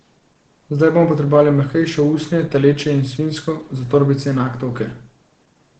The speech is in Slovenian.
Zdaj bomo potrebovali mehkejše usnje, telečje in svinjsko, za torbice in aktovke.